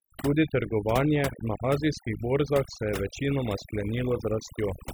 Tudi trgovanje na azijskih borzah se je večinoma sklenilo z rastjo.